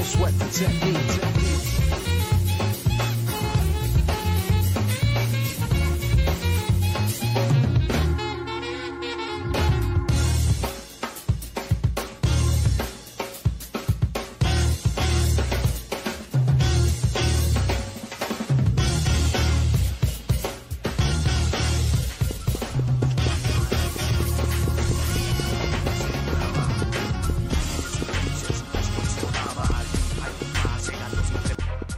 sweat the technique.